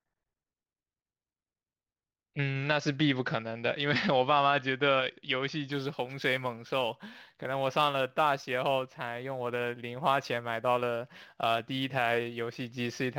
嗯，那是必不可能的，因为 我爸妈觉得游戏就是洪水猛兽，可能我上了大学后才用我的零花钱买到了呃第一台游戏机是一